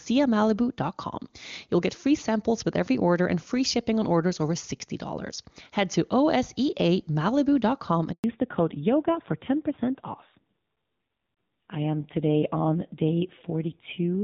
OseaMalibu.com. You'll get free samples with every order and free shipping on orders over $60. Head to OSEAMalibu.com and use the code YOGA for 10% off. I am today on day 42